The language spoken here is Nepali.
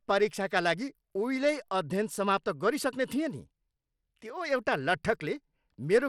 परीक्षाका लागि उहिल्यै अध्ययन समाप्त गरिसक्ने थिएँ नि। त्यो एउटा लट्ठकले मेरो